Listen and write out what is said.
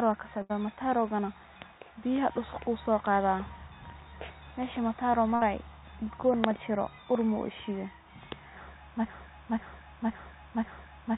aa kasocda, matarogana biyaha dhusuq uu soo qaada, mesha mataro maray udgon majiro ur ma oshiye,